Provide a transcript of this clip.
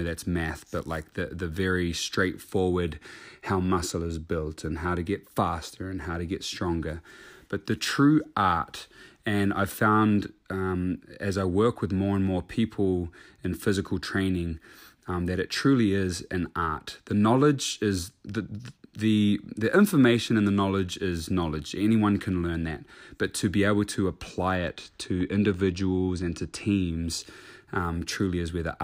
that's math, but like the the very straightforward how muscle is built and how to get faster and how to get stronger. But the true art and i found um, as I work with more and more people in physical training um, that it truly is an art. The knowledge is the the the information and the knowledge is knowledge. Anyone can learn that, but to be able to apply it to individuals and to teams um, truly is where the